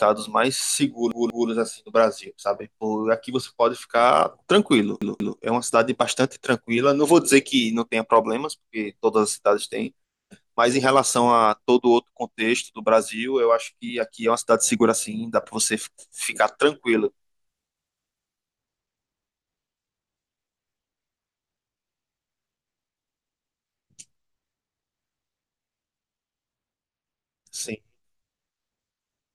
estados mais seguros assim do Brasil, sabe? Por aqui você pode ficar tranquilo. É uma cidade bastante tranquila. Não vou dizer que não tenha problemas, porque todas as cidades têm, mas em relação a todo outro contexto do Brasil, eu acho que aqui é uma cidade segura assim, dá para você fi- ficar tranquilo. Sim.